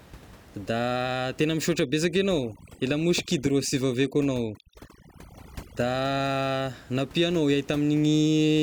da tegna misoatra besaky egnao, e lamosy kidy rô sy hivaveko agnao, da nampiagnao iahy tamin'igny